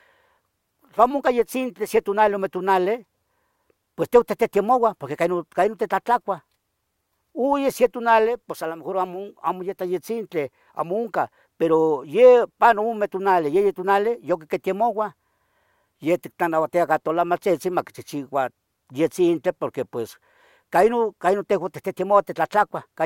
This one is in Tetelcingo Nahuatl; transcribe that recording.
ticahahsih